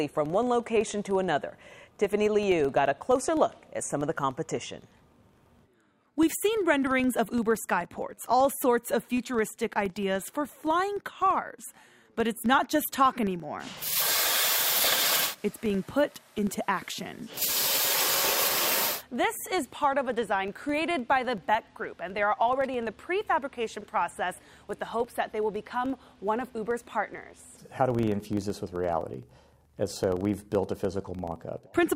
from one location to another. Tiffany Liou got a closer look at some of the competition. We've seen renderings of Uber skyports, all sorts of futuristic ideas for flying cars. But it's not just talk anymore. It's being put into action. This is part of a design created by the Beck Group, and they are already in the prefabrication process with the hopes that they will become one of Uber's partners. How do we infuse this with reality? And so we've built a physical mock up. Principal